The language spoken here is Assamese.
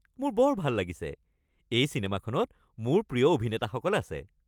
মোৰ বৰ ভাল লাগিছে। এই চিনেমাখনত মোৰ প্ৰিয় অভিনেতাসকল আছে।